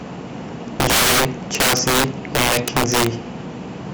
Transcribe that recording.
Joy Chelsy and Mackenzie